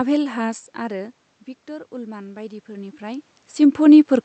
Pavel Haas आरो Viktor Ullmann बायदिफोरनिफ्राय सिम्फनिफोरखौ